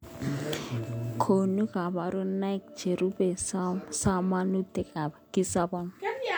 Konu koborunaik cherube somanutikab kisobon